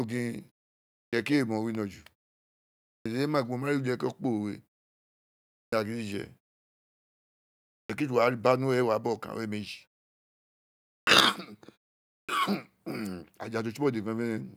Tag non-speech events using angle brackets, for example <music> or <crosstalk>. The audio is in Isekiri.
ri gin itsekiri ce mo wino ju ene dede ma gin wo ma re ulieko ure kporo ni ira gidije itsekiri ti uwo wa ba ni uwere ae wa bogho okan were meji <noise> aha ti o tsi bogho dede fene fene